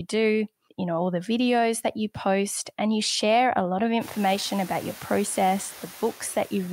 do, you know, all the videos that you post, and you share a lot of information about your process, the books that you've